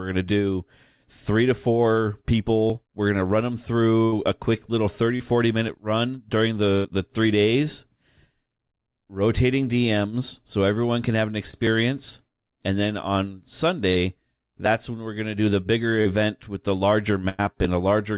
we're going to do three to four people. We're going to run them through a quick little 30, 40 minute run during the, the three days, rotating DMs so everyone can have an experience. And then on Sunday, that's when we're going to do the bigger event with the larger map and a larger